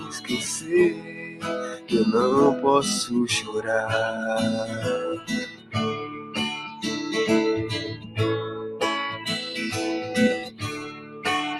esquecer que eu não posso chorar.